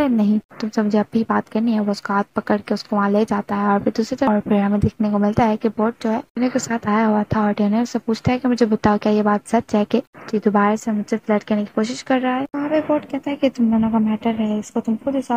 है नहीं तुम जब अभी बात करनी है वो उसका हाथ पकड़ के उसको वहाँ ले जाता है और फिर दूसरी तरफ और फिर हमें देखने को मिलता है कि बोट जो है डिनर के साथ आया हुआ था और डिनर से पूछता है कि मुझे बताओ क्या ये बात सच है कि जी दोबारा से मुझसे फ्लर्ट करने की कोशिश कर रहा है वहाँ पे बोट कहता है कि तुम दोनों का मैटर है इसको तुम खुद ही सॉल्व